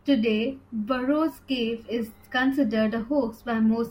Today, Burrows Cave is considered a hoax by most